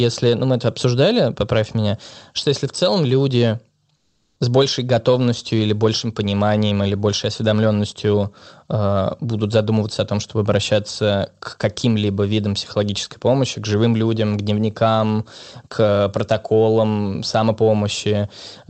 если, ну, мы это обсуждали, поправь меня, что если в целом люди с большей готовностью или большим пониманием или большей осведомленностью э, будут задумываться о том, чтобы обращаться к каким-либо видам психологической помощи, к живым людям, к дневникам, к протоколам самопомощи,